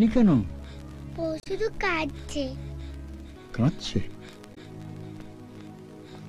কেন কাঁদছে কাঁদছে